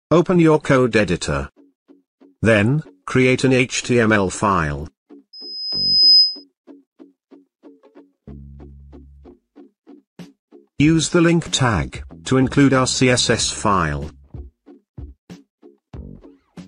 Open your code editor. Then, create an HTML file. Use the link tag to include our CSS file.